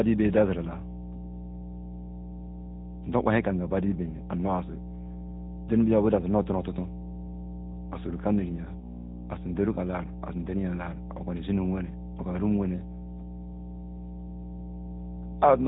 badun dazirla ma runk a ma rinyan omaka nda riyan laral mo nda roka laru or ishi nu nweren owaker asinu